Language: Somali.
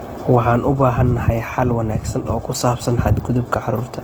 Waxaan u baahanahay xal wanaagsan oo ku saabsan xadgudubka carruurta.